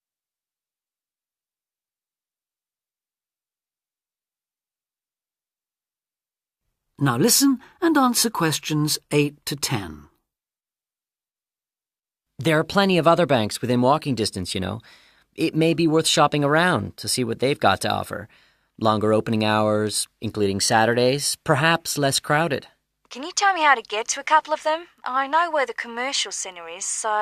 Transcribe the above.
Now listen and answer questions 8 to 10. There are plenty of other banks within walking distance, you know. It may be worth shopping around to see what they've got to offer. Longer opening hours, including Saturdays, perhaps less crowded. Can you tell me how to get to a couple of them? I know where the commercial centre is, so